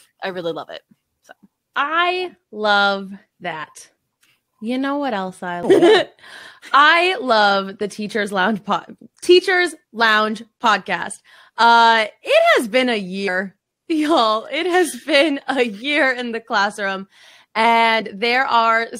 I really love it. So I love that. You know what else I No. I love the Teachers Lounge pod Teachers Lounge podcast. Uh it has been a year, y'all. It has been a year in the classroom. And there are